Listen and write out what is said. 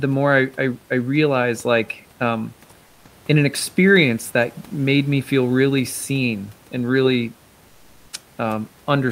the more i i, I realize like um in an experience that made me feel really seen and really um,